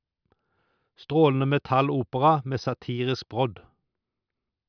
Strålende metal-opera med satirisk brodd!